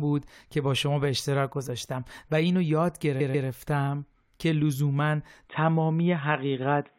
بود که با شما به اشتراک گذاشتم و اینو یاد گرفتم که لزوما تمامی حقیقت